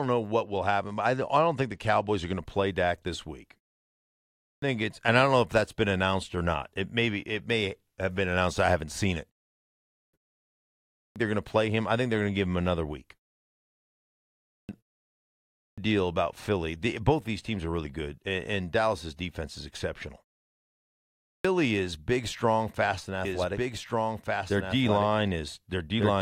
know what will happen. But I, I don't think the Cowboys are going to play Dak this week. think it's. And I don't know if that's been announced or not. It maybe it may have been announced. I haven't seen it, they're going to play him. I think they're going to give him another week. deal about Philly. The, both these teams are really good, and, and Dallas's defense is exceptional. Philly is big, strong, fast, and athletic. Their D line is their D line